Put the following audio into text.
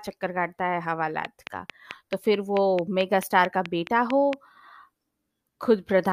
चक्कर काटता है हवालात का तो फिर वो मेगा स्टार का बेटा हो खुद